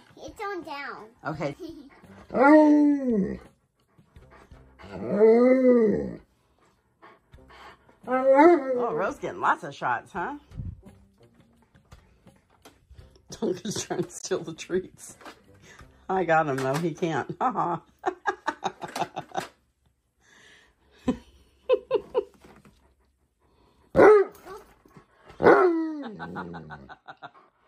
It's on down. Okay. oh. oh, Rose getting lots of shots, huh? Tonka's trying to steal the treats. I got him, though. He can't. Uh -huh.